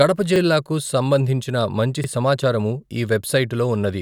కడప జిల్లాకు సంబంధించిన మంచి సమాచారము ఈ వెబ్ సైట్ లో ఉన్నది.